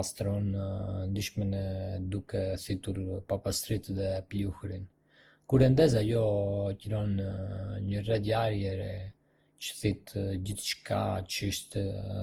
pastron dyshemenë duke thithur papastërtitë dhe pluhurin. Kur e ndez, ajo krijon një rrjedhë ajri që thith gjithçka që është